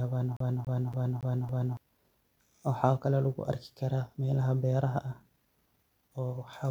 noocaas maxaa kala lagu arki karaa? Beeraha oo